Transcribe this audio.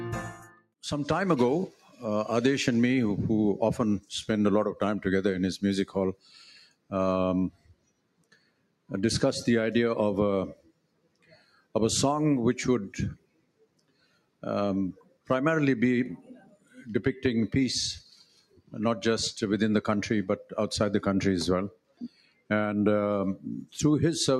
Some time ago, uh, Adesh and me, who, who, often spend a lot of time together in his music hall, um, discussed the idea of a, of a song which would um, primarily be depicting peace, not just within the country, but outside the country as well. And um, through his